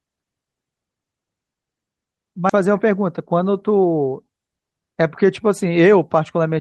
Mas fazer uma pergunta. Quando tu, É porque, tipo assim, eu, particularmente,